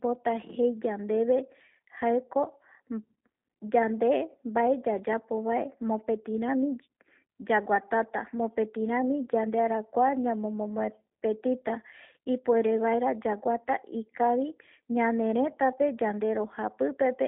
oipota jei yandeve jaeko yande mbae yayapovae mopeti rami yaguatata, mopeti rami yandearakua ñamomopetita ipuere vaera yaguata ikavi ñanerëtape yandero japipepe